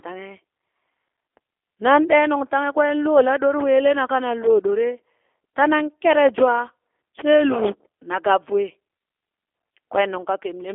tanghe, nan ɗee nungtahhe kween lolaa ɗore weele na kanan lo ɗore. tanan kere jwa she lul na gap vue, Kwen nungka kemlem